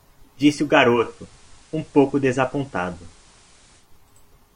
disse o garoto? um pouco desapontado.